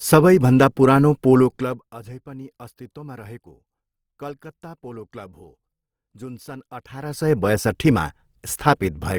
सबैभन्दा पुरानो polo club अझै पनि अस्तित्वमा रहेको कलकत्ता पोलो क्लब हो, जुन सन् अठार सय बयसट्ठीमा स्थापित